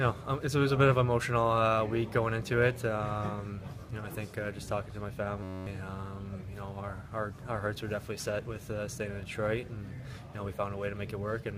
know, um, it was a bit of emotional uh, week going into it. Um, you know, I think uh, just talking to my family, um, you know, our, our, our hearts were definitely set with uh, staying in Detroit, and you know, we found a way to make it work, and